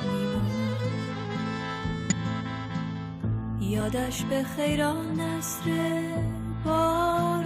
یادش به خیران نصر بارانی